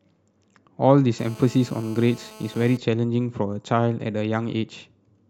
all this emphasis on grades is very challenging for a child at a young age